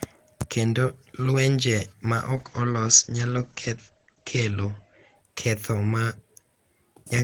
Kendo lwenje ma ok olos nyalo kelo ketho ma nyaka